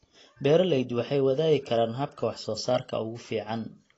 Beeraleydu waxay wadaagi karaan hababka wax soo saarka ugu fiican.